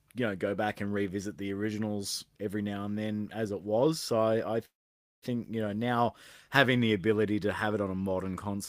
you know go back and revisit the originals every now and then as it was. So I, I think you know now having the ability to have it on a modern console,